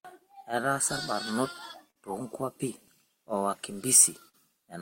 Etaasa lbarnot too nkampi oo wakimbisi nena